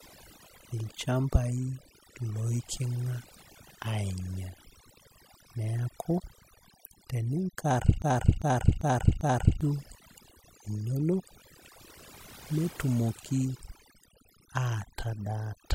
ilchambai leikinga ainyial niaku teninkaraa inonok netumoki atadaata